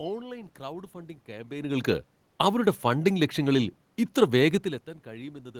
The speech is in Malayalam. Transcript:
ഓൺലൈൻ ക്രൗഡ് ഫണ്ടിംഗ് കാമ്പെയ്നുകൾക്ക് അവരുടെ ഫണ്ടിംഗ് ലക്ഷ്യങ്ങളിൽ ഇത്ര വേഗത്തിൽ എത്താൻ കഴിയുമെന്നത്